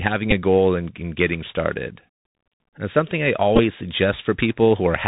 having a goal and, and getting started. And something I always suggest for people who are